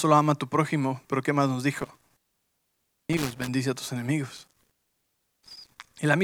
solo ama a tu prójimo, pero ¿qué más nos dijo? bendice a tus enemigos. Y la